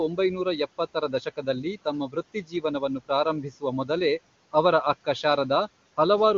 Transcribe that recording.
ಒಂಬೈನೂರ ಎಪ್ಪತ್ತರ ದಶಕದಲ್ಲಿ, ತಮ್ಮ ವೃತ್ತಿಜೀವನವನ್ನು ಪ್ರಾರಂಭಿಸುವ ಮೊದಲೇ ಅವರ ಅಕ್ಕ ಶಾರದಾ ಹಲವಾರು